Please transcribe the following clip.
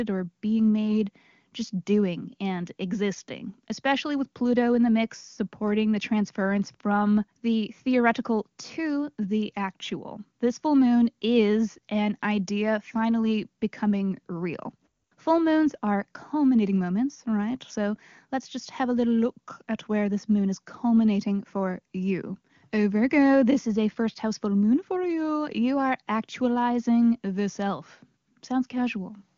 or being made just doing and existing, especially with Pluto in the mix supporting the transference from the theoretical to the actual. This full moon is an idea finally becoming real. Full moons are culminating moments, right? So let's just have a little look at where this moon is culminating for you. Oh, Virgo, this is a first house full moon for you. You are actualizing the self. Sounds casual,